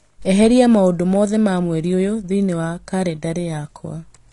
Eheria maũndũ mothe ma mweri ũyũ thĩinĩ wa kalendarĩ yakwa